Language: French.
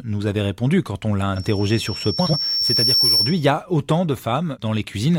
nous avait répondu quand on l'a interrogée sur ce point, c'est-à-dire qu'aujourd'hui, il y a autant de femmes dans les cuisines